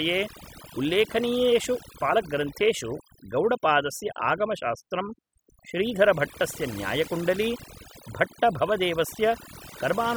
उल्लेखनीयेषु पालग्रन्थेषु गौडपादस्य आगमशास्त्रं श्रीधरभट्टस्य न्यायकुण्डली भट्टभवदेवस्य